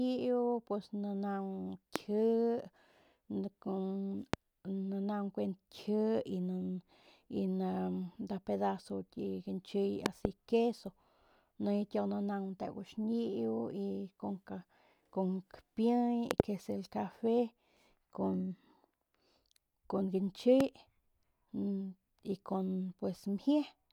pus nanaung kji y nanaung njuande kji y nanaug kuent nda ki pedazo ganchiy asi queso, nijiy kiau nanaung nteu guaxñiu y kun kapey que es el cafe kun kun ganchiy y kun pus mjie,